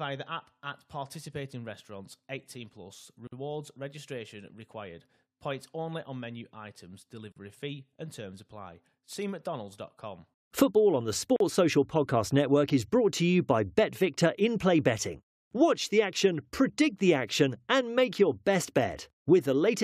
via the app at participating restaurants 18 plus. Rewards registration required. Points only on menu items. Delivery fee and terms apply. See McDonald's.com. Football on the Sports Social Podcast Network is brought to you by BetVictor in play betting. Watch the action, predict the action, and make your best bet with the latest